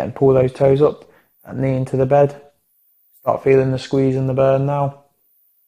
pull those toes up, that knee into the bed. Start feeling the squeeze and the burn now.